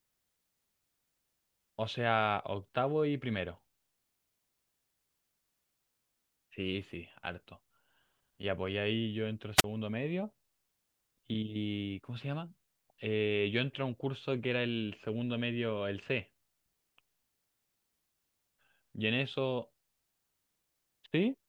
o sea, octavo y primero. Sí, sí, harto. Y apoyé ahí yo entro a segundo medio y, ¿cómo se llama? Eh, yo entro a un curso que era el segundo medio, el C. Y en eso ¿Sí?